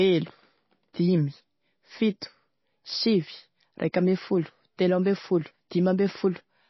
telo, dimy, fito, sivy, raiky ambe folo, telo ambe folo, dimy ambe folo,